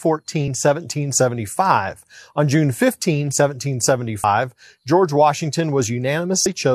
14, 1775. On June 15, 1775, George Washington was unanimously